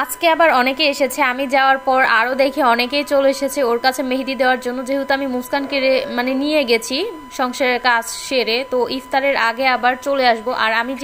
আজকে আবার অনেকে এসেছে আমি যাওয়ার পর আরও দেখে অনেকেই চলে এসেছে ওর কাছে মেহেদি দেওয়ার জন্য যেহেতু আমি মুস্কানকে মানে নিয়ে গেছি সংসারের কাজ সেরে তো ইফতারের আগে আবার চলে আসব আর আমি